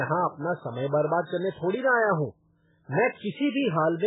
यहां अपना समय बर्बाद करने थोड़ी ना आया हूँ! मैं किसी भी हाल में